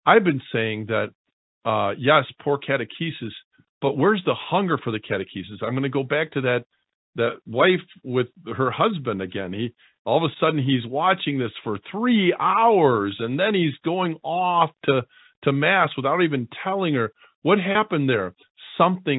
I've been saying that uh, yes, poor catechesis, but where's the hunger for the catechesis? I'm going to go back to that that wife with her husband again. He all of a sudden he's watching this for three hours, and then he's going off to to mass without even telling her what happened there. Something